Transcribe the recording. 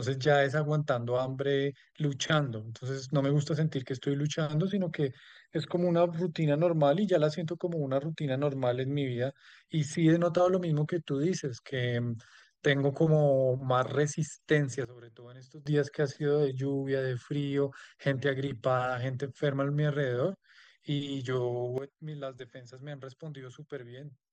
entonces ya es aguantando hambre, luchando. Entonces no me gusta sentir que estoy luchando, sino que es como una rutina normal y ya la siento como una rutina normal en mi vida. Y sí he notado lo mismo que tú dices, que... Tengo como más resistencia, sobre todo en estos días que ha sido de lluvia, de frío, gente agripada, gente enferma a mi alrededor. Y yo, eh, mi- las defensas me han respondido súper bien.